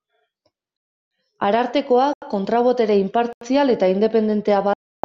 Arartekoa kontra-botere inpartzial eta independentea